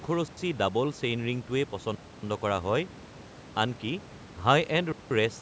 খৰচী ডাবল চেইনৰিংটোৱেই পছন্দ কৰা হয়, আনকি হাই-এণ্ড ৰেচ